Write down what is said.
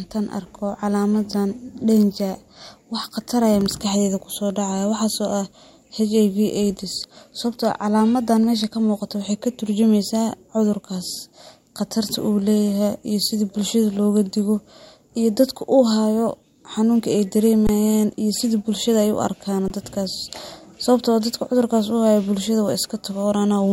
tan arko calamaddaan, danger wax khatar eh ayaa maskaxdeyda kusoo dhacayo ,waxasoo ah HIV AIDS ,sawabtoo ah calamddan meshaan ka muuqato waxey ka turjumeysaa cudurkaas ,khatrta uu leyahay iyo sida bulshada looga digo iyo dadka uu haayo xanuunka ay daremayaan iyo sida bulshada ay u arkaano dadkaas . Sawabtoo ah dadka cudurkaas uu haayo bulshada wey iska takoranaa, umaa